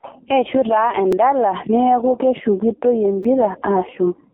Eishuu taa endala neeku keshukitoi empira aashum.